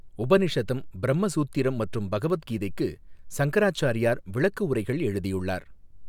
உபநிஷதம் பிரம்ம சூத்திரம் மற்றும் பகவத் கீதைக்கு சங்கராச் சாரியார் விளக்கஉரைகள் எழுதியுள்ளார்.